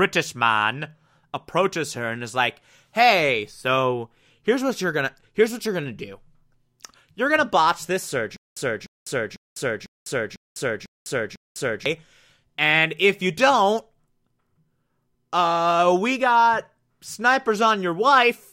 British man approaches her and is like, "Hey, so here's what you're going to here's what you're going to do. You're going to botch this surgery way. And if you don't, uh we got snipers on your wife